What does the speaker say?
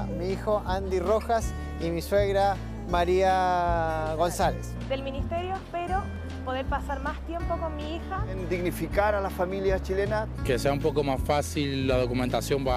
mi hijo Andy Rojas y mi suegra María González. Del ministerio espero poder pasar más tiempo con mi hija. En dignificar a la familia chilena. Que sea un poco más fácil la documentación